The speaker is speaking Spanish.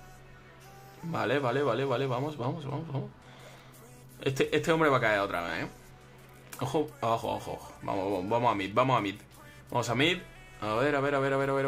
Vale, vale, vale, vale. Vamos, vamos, vamos, vamos. Este, este hombre va a caer otra vez, ¿eh? Ojo, ojo, ojo, Vamos, vamos, vamos a mid, vamos a mid. Vamos a mid. A ver, a ver, a ver, a ver, a ver, a